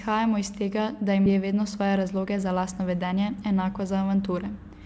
Izhajamo iz tega, da ljudje vedno svoje razloge za lastno vedenje, enako za avanture.